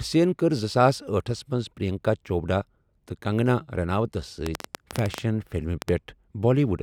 گوڈسے کٔر زٕساس أٹہس منٛز پِرٛینٛکا چوپڑا تہٕ کنٛگنا رَناوتس سۭتۍ فیشن فِلمہِ پیٚٹھٕ بالی وُڈٕس